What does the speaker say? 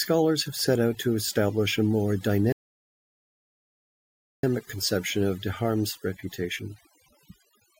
scholars have set out to establish a more dynamic conception of Deharme's reputation.